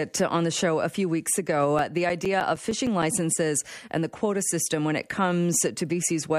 bit uh, on the show a few weeks ago. Uh, the idea of fishing licenses and the quota system when it comes to BC's